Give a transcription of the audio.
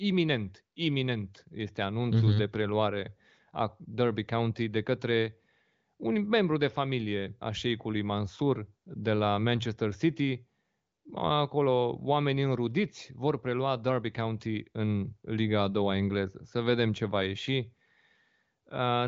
iminent, iminent este anunțul uh-huh. de preluare a Derby County de către uh, un membru de familie a șeicului Mansur de la Manchester City. Acolo oamenii înrudiți vor prelua Derby County în Liga a doua engleză. Să vedem ce va ieși.